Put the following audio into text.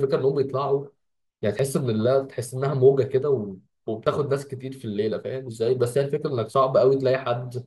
فكره انهم بيطلعوا يعني تحس ان لا تحس انها موجه كده و... وبتاخد ناس كتير في الليله فاهم ازاي بس هي الفكره انك صعب قوي تلاقي حد